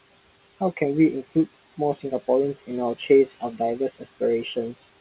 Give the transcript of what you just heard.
how can we include more Singaporeans in our chase of diverse aspirations